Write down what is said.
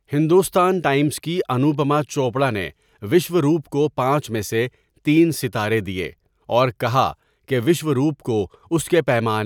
Hindustan Times کی انوپما چوپڑا نے وشوروپ کو پانچ میں سے تین ستارے دیے اور کہا کہ وشوروپ کو اس کے پیمانے